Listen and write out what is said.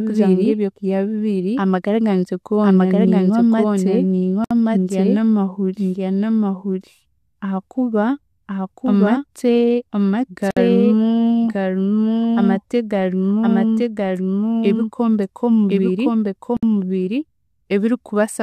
kugira ngundye ebyokurya bibiri, amagara gangye goona niinywa amate ndya n'amahuri ahaakuba amate garimu, amate garimu ebikwombeka omubiri ebirikubaasa